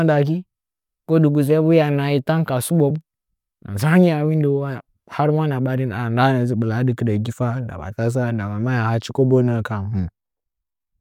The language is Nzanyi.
ndagi kodugu sai mbu hiya nahai ta ka suio hɨna nzanyi a window wire a mwana ɓilladɨ kɨrɚgi fa ndama tasɚ maya hachi kobo nɚɚ